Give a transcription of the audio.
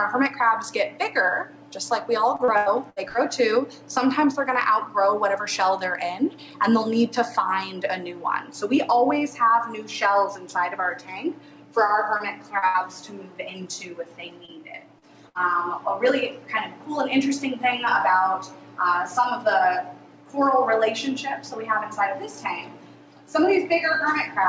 hermit crabs get bigger, just like we all grow, they grow too. Sometimes they're going to outgrow whatever shell they're in, and they'll need to find a new one. So we always have new shells inside of our tank for our hermit crabs to move into if they need um, a really kind of cool and interesting thing about uh, some of the coral relationships that we have inside of this tank, some of these bigger hermit